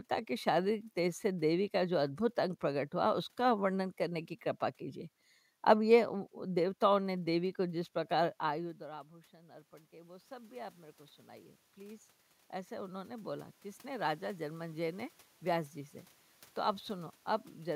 देवता के शारीरिक तेज से देवी का जो अद्भुत अंग प्रकट हुआ उसका वर्णन करने की कृपा कीजिए अब ये देवताओं ने देवी को जिस प्रकार आयुध और आभूषण अर्पण किए वो सब भी आप मेरे को सुनाइए प्लीज ऐसे उन्होंने बोला किसने राजा जन्मंजय ने व्यास जी से तो अब सुनो अब